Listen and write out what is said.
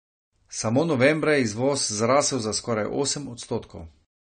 Samo novembra je izvoz zrasel za skoraj osem odstotkov.